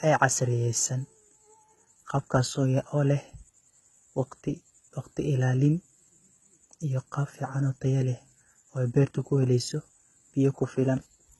casriyeysan oo fudud taso leh waqti ilalin , biyo kufilan